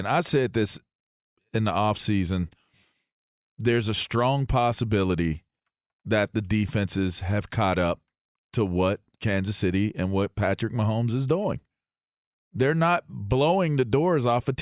I said this in the off season. There's a strong possibility that the defenses have caught up to what Kansas City and what Patrick Mahomes is doing. They're not blowing the doors off of